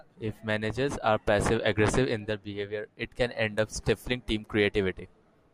If managers are passive-aggressive in their behavior, it can end up stifling team creativity.